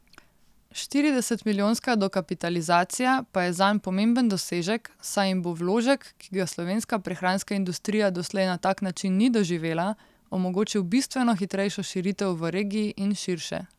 Štiridesetmilijonska dokapitalizacija pa je zanj pomemben dosežek, saj jim bo vložek, ki ga slovenska prehranska industrija doslej na tak način ni doživela, omogočil bistveno hitrejšo širitev v regiji in širše.